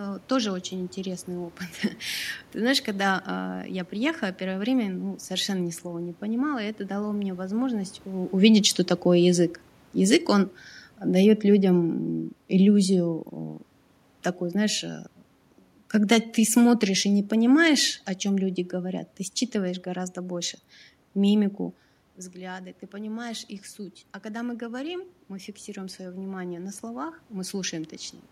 тоже очень интересный опыт. Ты знаешь, когда э, я приехала, первое время ну, совершенно ни слова не понимала, и это дало мне возможность у- увидеть, что такое язык. Язык, он дает людям иллюзию э, такой, знаешь, э, когда ты смотришь и не понимаешь, о чем люди говорят, ты считываешь гораздо больше мимику, взгляды, ты понимаешь их суть. А когда мы говорим, мы фиксируем свое внимание на словах, мы слушаем точнее,